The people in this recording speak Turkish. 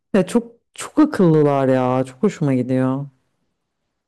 Ya çok çok akıllılar ya çok hoşuma gidiyor.